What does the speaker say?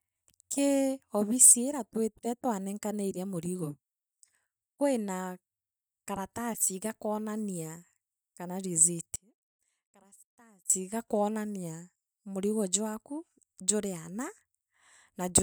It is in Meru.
kii obisi iria twitire twanenkaniria murigo, kwina karatasi ga kwonania kana riziti gakwonania murigo jwaka jurianaana